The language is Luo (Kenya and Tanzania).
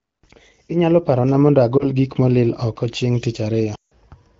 Inyalo parona mondo agol gik molil oko chieng' tich ariyo